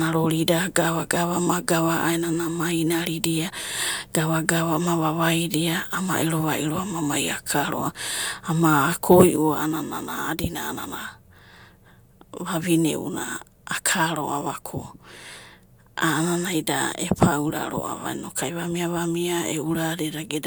rorida, gava gava ama inaridia, gava gava ama vavaidia, ama ero vairo ama mai akaroava ama koi'u a'anana vavine'una akaroavako a'ananai da epaura roava inokai va'mia va'mia e'u rada eda